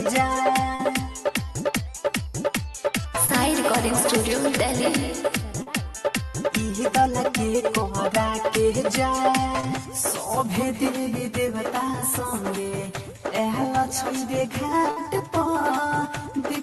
जा जू डली ये दल के कोहरा के जाए सोभे देवी देवता संगे एहल छुबे घाट पर